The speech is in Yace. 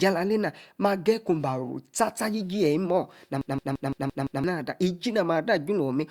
alalena, ageyi ku ba ru, sta-sta, ji-ji eyi mimemah, na-ma mena-ada iji-na, ma da-aju nu mer,